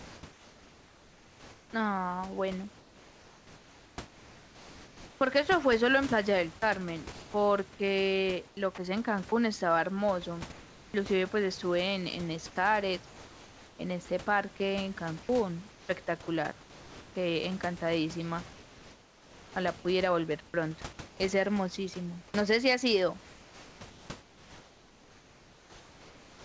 No, bueno. Porque eso fue solo en Playa del Carmen, porque lo que es en Cancún estaba hermoso. Inclusive pues estuve en, en Xcaret en este parque en Cancún. Espectacular. que encantadísima. Ojalá pudiera volver pronto. Es hermosísimo. No sé si has ido.